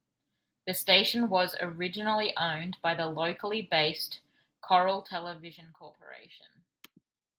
The station was originally owned by the locally-based Coral Television Corporation.